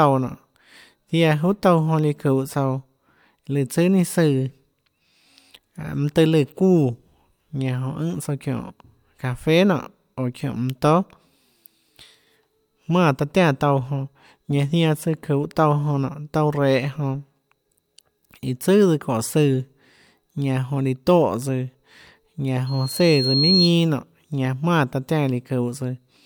jonê ziaã juhà touã jonã lùã çuhå tsouã lùã tsùà ninâ søã janê mønâ tøhê lùã çuúã ñanã jonã ùnhã tsouã çiónhå café nonê oå çiónhå mønã tóà jmánã taã tiánã touã jonã ñanã zianã søã çuhã touã jonã nonê touã rehå jonã iã tsøà tsøã çoè søã ñanã jonã líã toè tsøã ñanã jonã séã tsøã minhà ñinâ nonê ñanã jmánã taã tiánã iâ líã çuhå tsøã